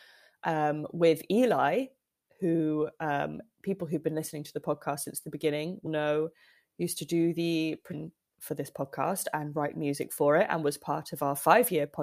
um, with Eli, who um, people who've been listening to the podcast since the beginning know used to do the production for this podcast and write music for it and was part of our five year